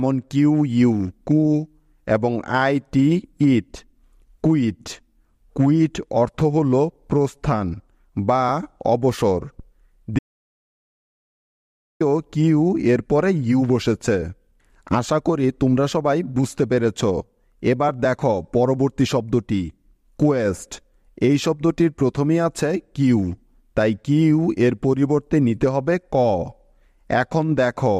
Q U কু এবং I T it quit quit অর্থ হল প্রস্থান বা অবসর কিউ এরপরে ইউ বসেছে আশা করি তোমরা সবাই বুঝতে পেরেছো এবার দেখো পরবর্তী শব্দটি কোয়েস্ট এই শব্দটির প্রথমেই আছে কিউ তাই কিউ এর পরিবর্তে নিতে হবে ক এখন দেখো